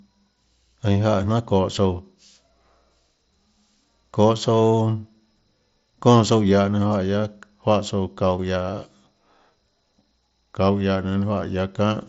nénâ çohå tsouã láhå jønè maønhå bahâ çohå tsouã guiaâ